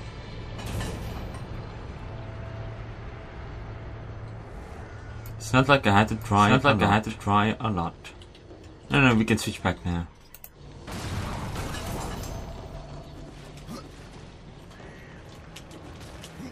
it's not like I had to try a lot. No, no, we can switch back now.